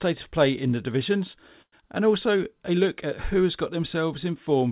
state of play in the divisions and also a look at who has got themselves in form